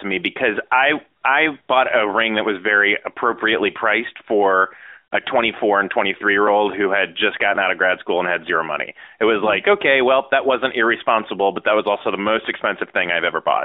to me because I I bought a ring that was very appropriately priced for a 24 and 23 year old who had just gotten out of grad school and had zero money. It was mm-hmm. like, okay, well, that wasn't irresponsible, but that was also the most expensive thing I've ever bought.